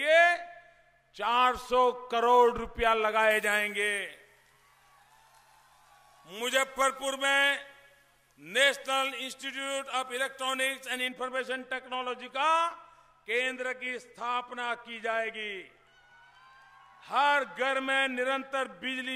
लिए 400 करोड़ रुपया लगाए जाएंगे मुजफ्फरपुर में national institute of electronics and information technology का केंद्र की स्थापना की जाएगी हर घर में निरंतर बिजली